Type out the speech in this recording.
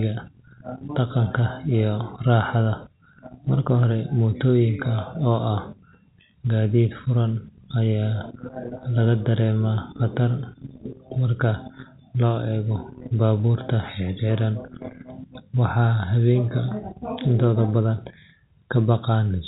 dhaqanka, iyo raaxada. Marka hore, mootooyinka oo ah gaadiid furan ayaa laga dareemaa khatar marka loo eego baabuurta xirxiran, waxaana haweenka intooda badan ka baqaan